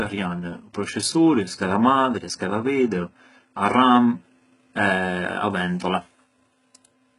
janë: u processuri, scheda madre, scheda video, a RAM e a ventola.